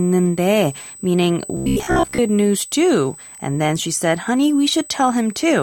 있는데, meaning, we have good news too. And then she said, honey, we should tell him too.